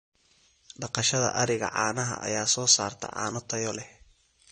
Dhaqashada ariga caanaha ayaa soo saarta caano tayo leh.